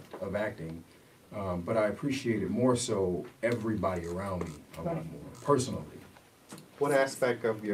of acting, um, but I appreciated more so everybody around me a lot more personally. What aspect of your